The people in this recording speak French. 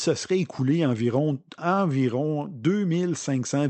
se serait écoulé environ, environ 2500